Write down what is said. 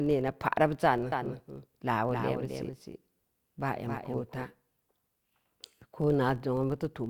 neena pa’ ra bu za’n neu nn, laa oo le’bu si, baa em keu oota, ko na zongna mutu ta